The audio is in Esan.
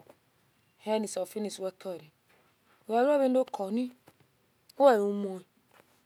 henisepicowekora weweyen okuni weumoni